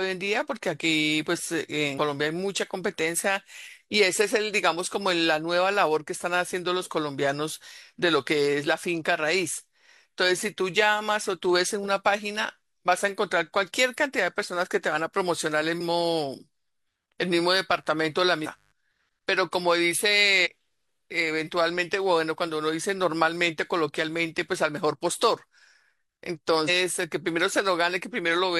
hoy en día porque aquí, pues, eh, en Colombia hay mucha competencia y ese es el, digamos, como el- la nueva labor que están haciendo los colombianos de lo que es la finca raíz. Entonces, si tú llamas o tú ves en una página, vas a encontrar cualquier cantidad de personas que te van a promocionar el mismo, el mismo departamento, la casa. Pero como dice... eh, Eventualmente, bueno, cuando uno dice normalmente, coloquialmente, pues al mejor postor. Entonces, el que primero se lo gane, el que primero lo